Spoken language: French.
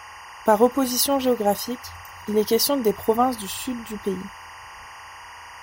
Par opposition géographique, il est question des provinces du Sud du pays.